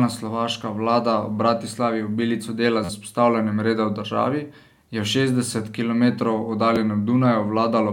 slovaška vlada v Bratislavi obilico dela z vzpostavljanjem reda v državi, je v šestdeset kilometrov oddaljenem Dunaju vladalo